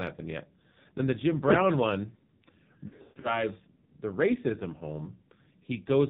that vignette. Then the Jim Brown one really drives the racism home he goes